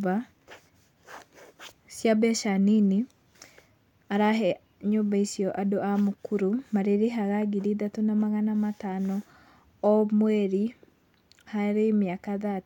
cia mbeca nini, arahe nyũmba icio andũ a mũkuru. Marĩrĩhaga ngiri ithatũ na magana matano o mweri, harĩ mĩaka thate